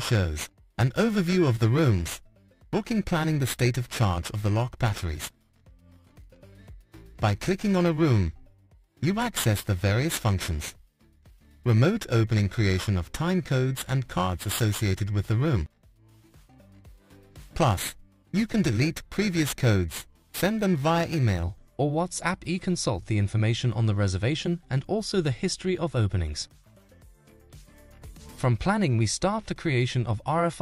shows an overview of the rooms, booking planning the state of charge of the lock batteries. By clicking on a room, you access the various functions. Remote opening creation of time codes and cards associated with the room. Plus, you can delete previous codes, send them via email or WhatsApp eConsult the information on the reservation and also the history of openings. From planning, we start the creation of